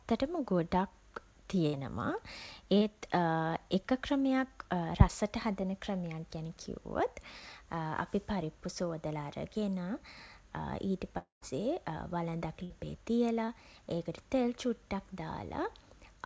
ඇත්තටම ගොඩක් තියෙනවා. ඒත් එක ක්‍රමයක් රසට හදන ක්‍රමයක් ගැන කිව්වොත්. අපි පරිප්පු සෝදලා අරගෙන, ඊට පස්සේ වලදක් ලිපේ තියලා, ඒකට තෙල් චුට්ටක් දාලා,